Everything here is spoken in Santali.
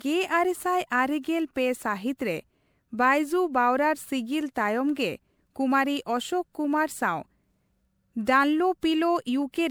ᱜᱮᱟᱨᱮ ᱥᱟᱭ ᱟᱨᱮᱜᱮᱞ ᱯᱮ ᱥᱟᱹᱦᱤᱛ ᱨᱮ, ᱵᱚᱭᱡᱩ ᱵᱟᱣᱨᱟᱨ ᱥᱤᱜᱤᱞ ᱛᱟᱭᱚᱢ ᱜᱮ, ᱠᱩᱢᱟᱨᱤ ᱳᱥᱳᱠ ᱠᱩᱢᱟᱨ ᱥᱟᱣ ᱰᱟᱱᱞᱳᱯᱤᱞᱳ ᱤᱭᱩᱠᱮ